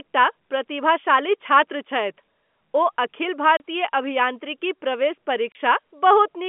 एकटा प्रतिभाशाली छात्र छथि! ओ अखिल भारतीय अभियान्त्रिकी प्रवेश परीक्षा बहुत